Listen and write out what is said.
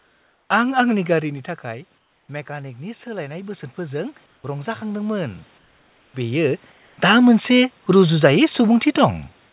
आं आंनि गारिनि थाखाय मेकानिकनि सोलायनाय बोसोनफोरजों रंजाखांदोंमोन। बेयो दा मोनसे रुजुजायै सुबुंथि दं,